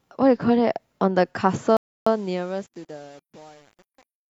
what do you call that on the castle nearest to the boy right the flag nearest